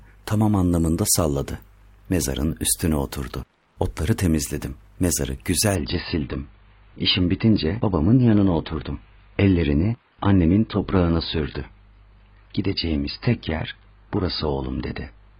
tamam anlamında salladı. Mezarın üstüne oturdu. Otları temizledim. Mezarı güzelce sildim. İşim bitince babamın yanına oturdum. Ellerini annemin toprağına sürdü. Gideceğimiz tek yer burası oğlum dedi.